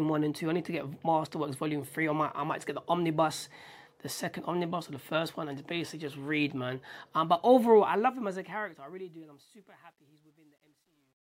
One and Two. I need to get Masterworks Volume Three. I might, I might get the omnibus the second omnibus or the first one and basically just read, man. Um, but overall, I love him as a character. I really do, and I'm super happy he's within the MCU.